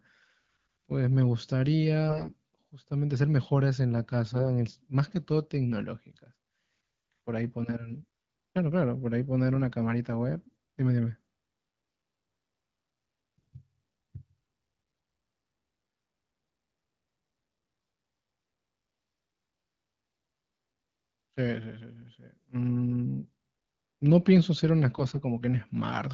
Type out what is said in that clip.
pues me gustaría justamente hacer mejoras en la casa, en el, más que todo tecnológicas. Por ahí poner, claro, claro, por ahí poner una camarita web. Dime, dime. Sí, sí, sí, sí. sí. Mm, No pienso hacer una cosa como que un smart